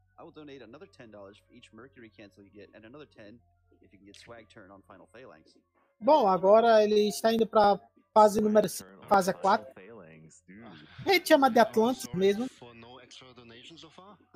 I will donate another $10 for each Mercury cancel you get, and another 10 if you can get Swag Turn on Final Phalanx. Bom, agora ele está indo para fase número fase quatro. Ele chama de Atlantis mesmo.